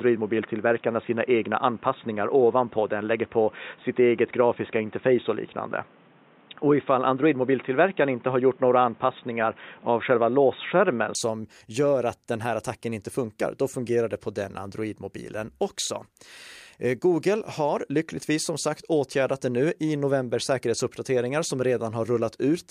Android-mobiltillverkarna sina egna anpassningar ovanpå den, lägger på sitt eget grafiska interface och liknande och ifall Android-mobiltillverkaren inte har gjort några anpassningar av själva låsskärmen som gör att den här attacken inte funkar, då fungerar det på den Android-mobilen också. Eh, Google har lyckligtvis som sagt åtgärdat det nu i november säkerhetsuppdateringar som redan har rullat ut